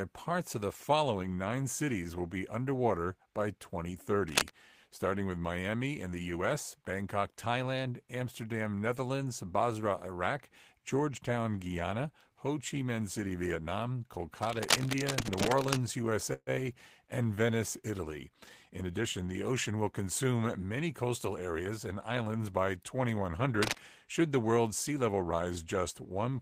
that parts of the following nine cities will be underwater by 2030, starting with Miami in the U.S., Bangkok, Thailand, Amsterdam, Netherlands, Basra, Iraq, Georgetown, Guyana, Ho Chi Minh City, Vietnam, Kolkata, India, New Orleans, USA, and Venice, Italy. In addition, the ocean will consume many coastal areas and islands by 2100 should the world's sea level rise just